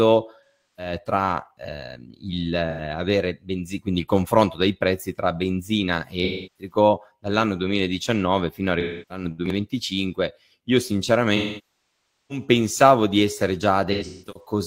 tra ehm, eh, il avere benzina, quindi il confronto dei prezzi tra benzina e elettrico dall'anno 2019 fino ad 2025. Io sinceramente pensavo di essere già adesso così